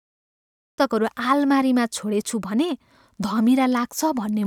यदि मैले पुस्तकहरू आलमारीमा छोडेछु भने, धमिरा लाग्छ भन्ने